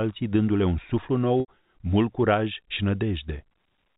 alții dându-le un suflu nou, mult curaj și nădejde.